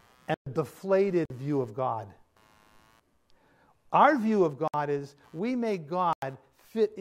and deflated view of God. Our view of God is we make God fit